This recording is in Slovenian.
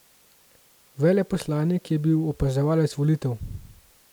Veleposlanik je bil opazovalec volitev.